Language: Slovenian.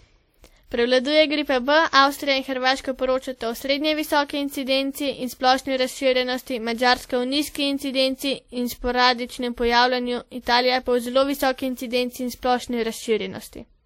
Prevladuje gripa B, Avstrija in Hrvaška poročata o srednje visoki incidenci in splošni razširjenosti, Madžarska o nizki incidenci in sporadičnem pojavljanju, Italija pa o zelo visoki incidenci in splošni razširjenosti.